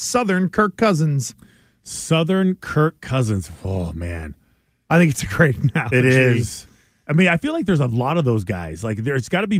Southern Kirk Cousins? Southern Kirk Cousins. Oh man, I think it's a great analogy. It is. I mean, I feel like there's a lot of those guys. Like there's got to be